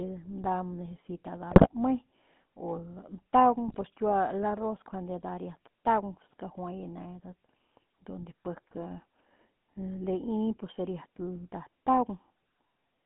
nda necesita nda lame o lantaung pues kiua el arroz njuande nda ria taung pues kajuay ne donde pik lai pus riat nda taung